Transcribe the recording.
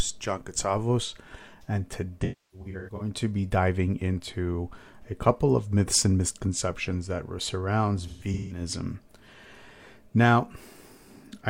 John Katsavos, and today we are going to be diving into a couple of myths and misconceptions that surrounds veganism. Now, I